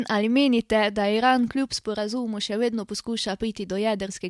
ali menite, da Iran kljub sporazumu še vedno poskuša priti do jedrskega